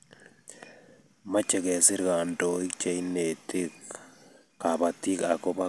Mache kesir kandoik che ineti kabatik akobo